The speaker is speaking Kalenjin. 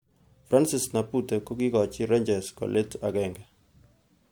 Francis Nambute kokikochi Rangers kolit akenge.